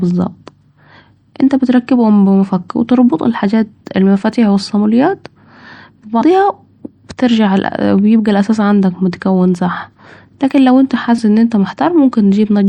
بظبط ، انت بتركبهم بمفك و تربط المفاتيح و الصموليات ببعضيها و بيبقي الاثاث عندك متكون صح ، لكن لو أنت حاسس ان أنت محتار بتجبلك